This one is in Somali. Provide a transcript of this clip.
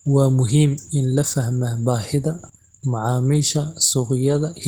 Waa muhiim in la fahmo baahida macaamiisha suuqyada